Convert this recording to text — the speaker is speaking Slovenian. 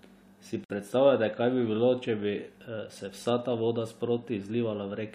Si predstavljate, kaj bi bilo, če bi se vsa ta voda sproti izlivala v